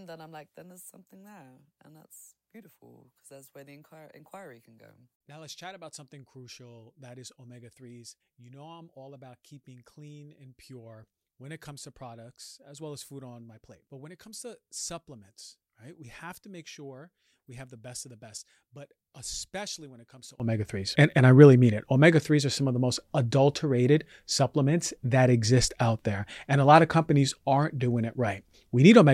then I'm like, then there's something there. And that's beautiful because that's where the inquir- inquiry can go. Now, let's chat about something crucial that is omega 3s. You know, I'm all about keeping clean and pure when it comes to products as well as food on my plate. But when it comes to supplements, right, we have to make sure we have the best of the best, but especially when it comes to omega 3s. And, and I really mean it. Omega 3s are some of the most adulterated supplements that exist out there. And a lot of companies aren't doing it right. We need omega